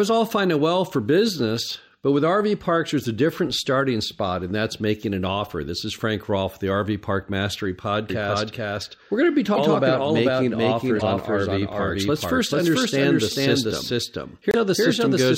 was all fine and well for business, but with RV parks, there's a different starting spot, and that's making an offer. This is Frank Rolfe, the RV Park Mastery Podcast. We're going to be talking all about making offers on RV parks. Let's first understand the system. Here's how the system goes